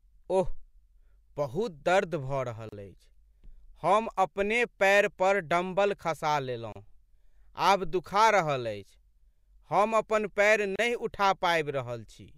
ओह! बहुत दर्द भऽ रहल अछि। हम अपने पैर पर डम्बल खसा लेलहुँ, आब दुखा रहल अछि। हम अपन पैर नहि उठा पाबि रहल छी।